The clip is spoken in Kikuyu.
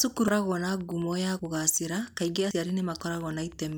cukuru ikoragwo na ngumo ya kũgaacĩra, kaingĩ aciari nĩ makoragwo na itemi